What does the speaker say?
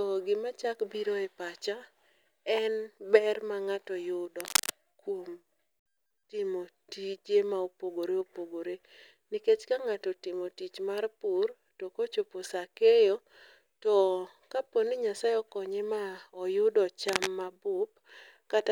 gimachako biro e pacha en ber ma ng'ato yudo kuom timo tije ma opogore opogore, nikech ka ng'ato otimo tich mar pur, to kochopo sa keyo to kaponi Nyasaye okonye ma oyudo cham mabup kata